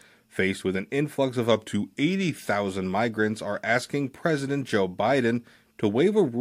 faced with an influx of up to 80,000 migrants, are asking President Joe Biden to waive a rule